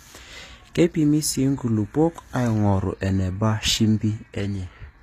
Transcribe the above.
Keipimi sii nkulupuok aing'oru eneba shimbi enye.